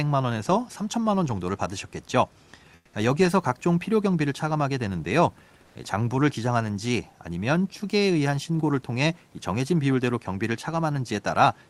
원에서 3,000만 원 정도를 받으셨겠죠. 아, 여기에서 각종 필요 경비를 차감하게 되는데요. 장부를 기장하는지 아니면 추계에 의한 신고를 통해 정해진 비율대로 경비를 차감하는지에 따라